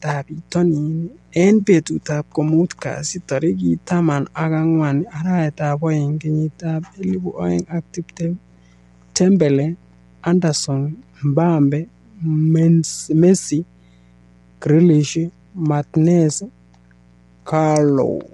bitonin eng betutab komuut kasi tarik taman ak ang'wan, arawetab oeng', kenyitab elebu oeng ak tiptem: Dembele, Henderson, Mbappe, Messi, Grealish, Martinez, Caroll